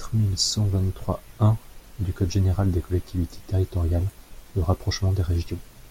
mille cent vingt-trois-un du code général des collectivités territoriales, le rapprochement des régions.